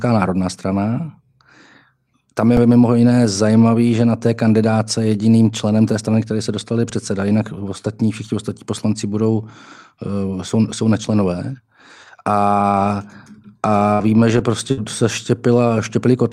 národná strana. Tam je mimo jiné zajímavý, že na té kandidáce jediným členem té strany, který se dostali je předseda, jinak ostatní, všichni ostatní poslanci budou, eh, jsou, jsou nečlenové. A a víme, že prostě se štěpila, štěpili